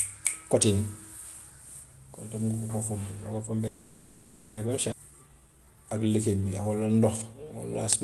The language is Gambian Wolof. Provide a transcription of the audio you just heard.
cotton, kooku tam mun nga ko koo fompee, soo ko fompee ba mu set ak liquide bi xoolal ndox nga laxas bi